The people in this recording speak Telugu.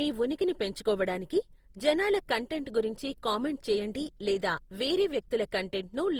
మీ ఉనికిని పెంచుకోవడానికి, జనాల కంటెంట్ గురించి కామెంట్ చేయండి లేదా వేరే వ్యక్తుల కంటెంట్ను